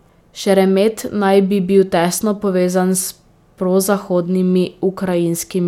Šeremet naj bi bil tesno povezan s prozahodnimi ukrajinskimi